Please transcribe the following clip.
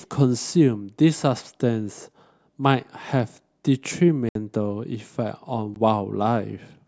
consumed these substance might have detrimental effect on wildlife